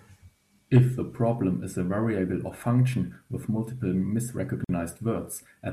If the problem is a variable or function with multiple misrecognized words, add